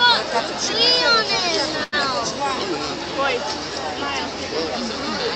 got three on it now? Boy, smile.